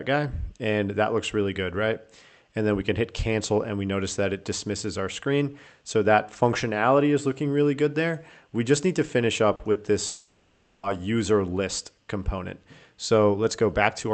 guy. And that looks really good, right? and then we can hit cancel and we notice that it dismisses our screen. So that functionality is looking really good there. We just need to finish up with this user list component. So let's go back to